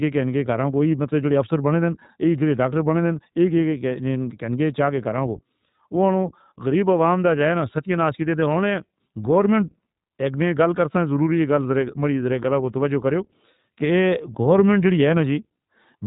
کسی دا راں کو۔ یہی مطلب افسر بنے ہیں۔ یہی ڈاکٹر بنے تھے۔ یہی کہنگے چا کے کرہوکو۔ او غریب عوام دا ستیاناش کِیے۔ دونوں گورنمنٹ اگر گَل کر سکے۔ ضروری گَل۔ مڑی گَلا۔ توجہ کریو کہ یے گورنمنٹ جڑی ہے نا جی